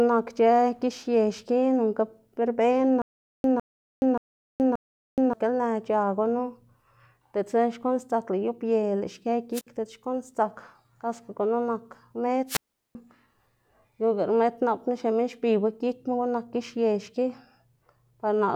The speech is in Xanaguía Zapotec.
nak ic̲h̲ë gixye xki nonga berben gilnë c̲h̲a gunu, diꞌltsa xkuꞌn sdzak lëꞌ yoꞌye lëꞌ xkë diꞌltsa xkuꞌn sdzak, kaska gunu nak rmed yu ga rmed nap xneꞌ minn xbibo gikma guꞌn nak gixye xki, par naꞌ